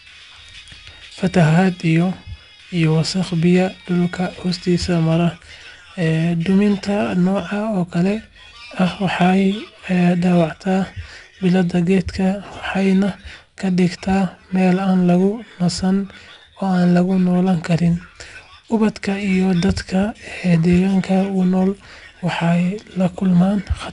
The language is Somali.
fatahaad iyo wasakhda biyaha dhulka hoostiisa mara. Duminta noocan oo kale ah waxay dhaawacdaa bilicda deegaanka waxayna ka dhigtaa meel aan lagu nastin oo aan lagu noolaan karin. Ubadka iyo dadka deegaanka ku nool waxay la kulmaan